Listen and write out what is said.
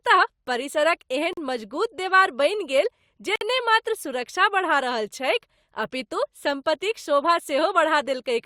परिसरक एहन मजगूत देवार बनि गेल जे ने मात्र सुरक्षा बढ़ा रहल छैक अपितु सम्पत्तिक शोभा सेहो बढ़ा देलकैक